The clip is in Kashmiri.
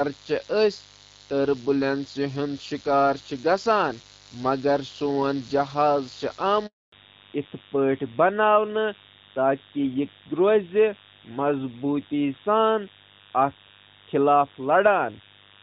کٔرِو زِ سون ہوٲیی جہاز ہیکہِ آسٲنی سان